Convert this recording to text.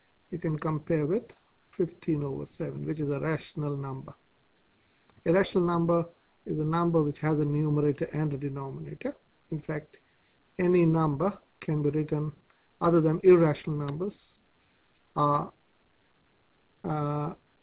you can compare with 15 over 7 which is a rational number. A rational number is a number which has a numerator and a denominator. In fact, any number can be written other than irrational numbers. Uh, uh,